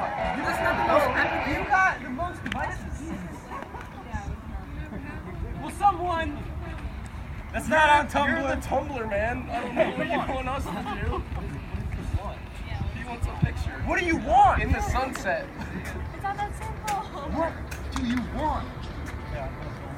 not on Tumblr. You're the Tumblr man. I don't know what you want us to do. He wants a picture. What do you want? In the sunset. It's not that simple. What do you want?